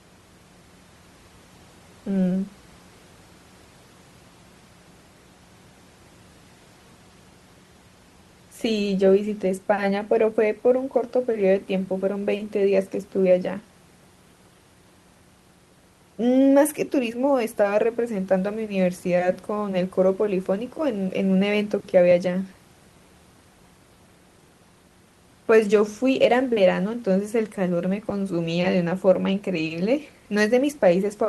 Mm, Sí, yo visité España, pero fue por un corto periodo de tiempo, fueron 20 días que estuve allá. Mm, Más que turismo, estaba representando a mi universidad con el coro polifónico en, en un evento que había allá. Pues yo fui, era en verano, entonces el calor me consumía de una forma increíble. No es de mis países